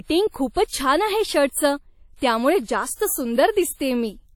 Fitting खूपच छान आहे शर्टचं. त्यामुळे जास्त सुंदर दिसतेय मी.